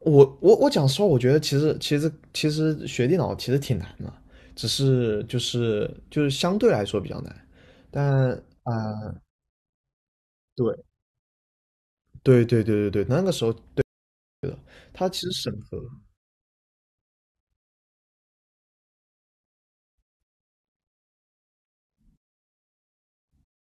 我我我讲实话，我觉得其实其实其实学电脑其实挺难的，只是就是就是相对来说比较难，但。对。对对对对对，那个时候，对的，他其实审核